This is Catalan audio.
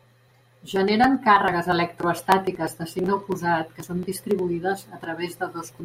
Generen càrregues electroestàtiques de signe oposat que són distribuïdes a través de dos